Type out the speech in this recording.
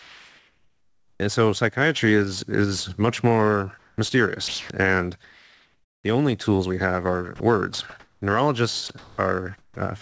And so psychiatry is is much more mysterious and the only tools we have are words. Neurologists are uh,